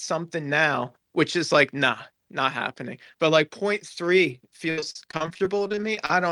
something now, which is like, nah, not happening. But like 0.3 feels comfortable to me. I don't